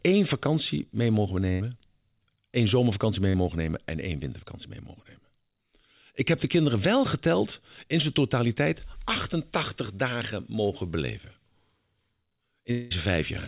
één vakantie mee mogen nemen. één zomervakantie mee mogen nemen en één wintervakantie mee mogen nemen. Ik heb de kinderen wel geteld in zijn totaliteit 88 dagen mogen beleven. In vijf jaar.